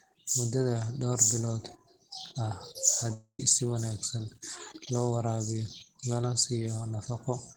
muddada dhowr bilood ah haddii si wanaagsan loo waraabiyo lana siiyo nafaqo ku